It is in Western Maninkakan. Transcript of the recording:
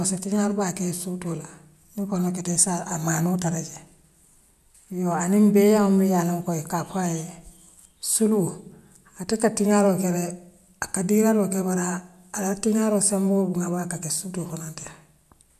asse tiňaari baa kee suutoola niŋ konoo keta saar amaanoo tara jee. Yoo aniŋ beaŋ muŋ yaa loŋ ko ikaaa faaye suluu ate ka tiňaarool kele aka diiraŋo ke bare ala tiňaaroo semboo bulawaati kake suuto kono.